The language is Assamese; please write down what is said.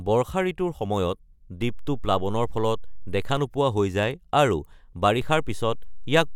বৰ্ষা ঋতুৰ সময়ত দ্বীপটো প্লাৱনৰ ফলত দেখা নোপোৱা হৈ যায়, আৰু বাৰিষাৰ পিছত ইয়াক